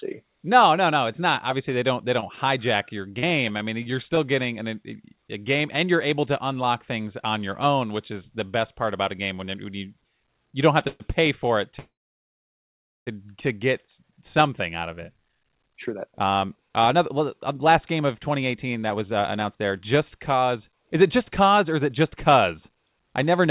No, no, no, it's not. Obviously, they don't they don't hijack your game. I mean, you're still getting an, a game, and you're able to unlock things on your own, which is the best part about a game when, you you don't have to pay for it to to get something out of it. True that. Um, uh, another well, uh, last game of 2018 that was uh, announced there. Just Cause. Is it Just Cause or is it Just Cause? I never